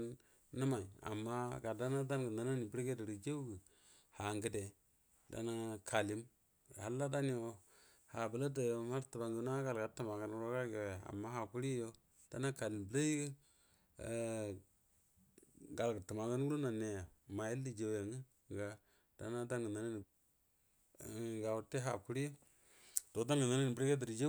namai dangə nani bərə gedə rə janga ka ngəde dana kailən halla danyo ha bəlatayo marətuba ngagu naga nal gatuma gando gagenya amma hakuriyo gal gətam agando nannaija wailə jan yanga dana dangə nani ha kuria dangə ngul bərə gedə ra jan